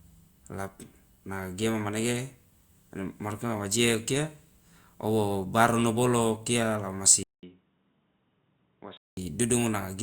lap nanga giama manege maruka wa je okia o barono bolo kia la womasi masi nanga